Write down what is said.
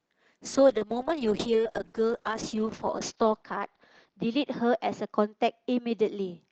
so the moment you hear a girl ask you for a store card delete her as a contact immediately